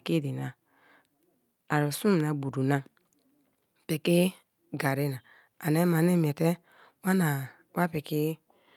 akidi na arisim na buruna piki garri na ani ma ani miete wana wa piki